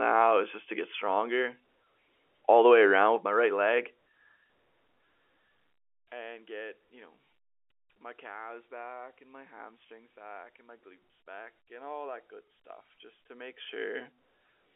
now is just to get stronger all the way around with my right leg and get, you know, my calves back and my hamstrings back and my glutes back and all that good stuff just to make sure